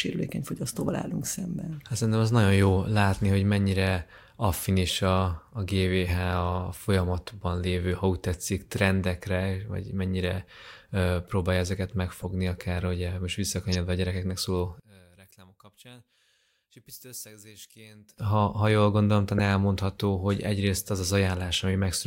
sérülékeny fogyasztóval állunk szemben. Hát szerintem az nagyon jó látni, hogy mennyire affin is a, a GVH a folyamatban lévő, ha úgy tetszik, trendekre, vagy mennyire ö, próbálja ezeket megfogni, akár ugye most visszakanyadva a gyerekeknek szóló ö, reklámok kapcsán. És egy picit összegzésként, ha, ha jól gondolom, talán elmondható, hogy egyrészt az az ajánlás, ami megszületett